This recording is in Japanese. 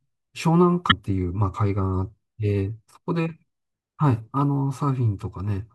湘南海っていう、まあ、海岸あって、そこで、はい、あの、サーフィンとかね、